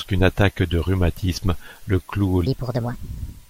lorsqu'une attaque de rhumatisme le cloue au lit pour deux mois.